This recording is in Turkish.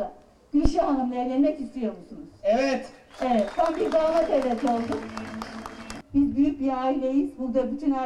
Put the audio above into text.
Gülşah Hanım'la evlenmek istiyor musunuz? Evet. Evet. Tam bir damat evet oldu. Biz büyük bir aileyiz. Burada bütün